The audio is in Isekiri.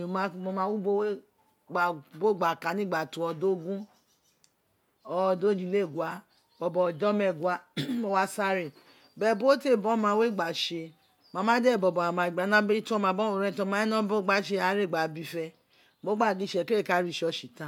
o mo ma wi ubo ne gba bo gba kani gba to odon ogu or odon ejilegua obo odon meegua mo wa sa re, but biri wo te ba oma we gba tse, mama we de bobo aghan wino bejuto oma biri aghan aghan wino bejuto oma biri aghan urun ti oma ne wino bo gba tse aghan re gba ra biye mo gba go itsekiri ee ka re ichurch tan